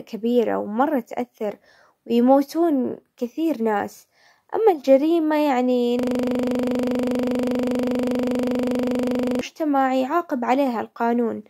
كبيرة ومرة تأثر ويموتون كثير ناس، اما الجريمة يعني المجتمع يعاقب عليها القانون.